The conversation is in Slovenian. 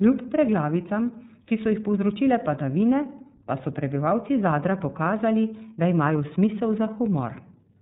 Kljub preglavicam, ki so jih povzročile padavine, pa so prebivalci Zadra pokazali, da imajo smisel za humor.